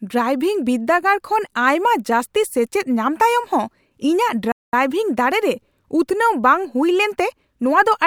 driving ᱵᱤᱨᱫᱟᱹᱜᱟᱲ ᱠᱷᱚᱱ ᱟᱭᱢᱟ ᱡᱟᱹᱥᱛᱤ ᱥᱮᱪᱮᱫ ᱧᱟᱢ ᱛᱟᱭᱚᱢ ᱦᱚᱸ ᱤᱧᱟᱹᱜ ᱰᱨᱟᱭᱵᱷᱤᱝ ᱫᱟᱲᱮ ᱨᱮ ᱩᱛᱱᱟᱹᱣ ᱵᱟᱝ ᱦᱩᱭ ᱞᱮᱱᱛᱮ ᱱᱚᱣᱟ ᱫᱚ